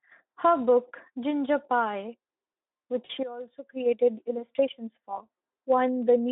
Her book, "Ginger Pye," which she also created illustrations for, won the